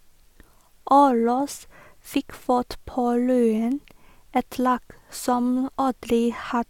Aulas fikk fart på Lyon, et lag som aldri hadde